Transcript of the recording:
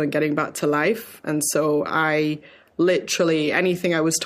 and getting back to life. And so I literally, anything I was